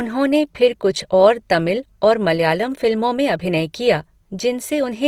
उन्होंने फिर कुछ और तमिल और मलयालम फ़िल्मों में अभिनय किया जिनसे उन्हें